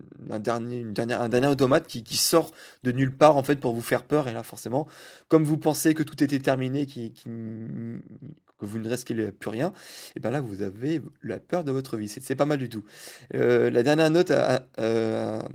un dernier, une dernière, un dernier automate qui, sort de nulle part en fait pour vous faire peur. Et là forcément, comme vous pensez que tout était terminé, qui, que vous ne restez plus rien, et eh ben là vous avez la peur de votre vie. C'est pas mal du tout. Euh, la dernière note